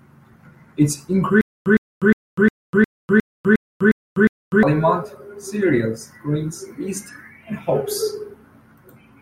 Its ingredients barley malt, cereal grains, yeast, and hops.